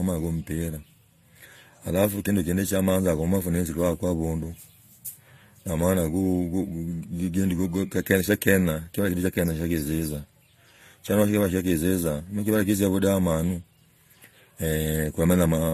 ku mvera italasi kindu kindi shia manza kummaru nenziko kwa abundu na amangangane tsa kenya tzakizizaa, mala kibula nekitzia budamanu komanye